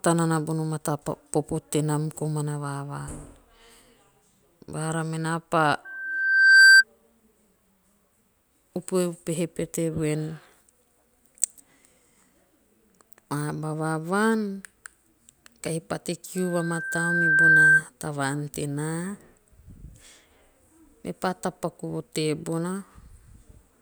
nana bono mata popo tenam komana. va vaan. Baara menaa pa upeupehe pete voen. a aba va vaan. kahi pate kiu vamataau mibona tavaan tenaa. mepa tapaku vo tebona.